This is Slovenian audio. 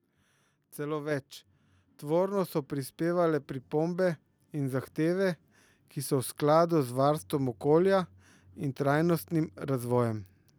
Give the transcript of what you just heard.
Celo več, tvorno so prispevale pripombe in zahteve, ki so v skladu z varstvom okolja in trajnostnim razvojem.